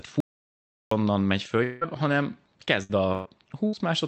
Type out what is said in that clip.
fut, onnan megy följebb, hanem kezd a 20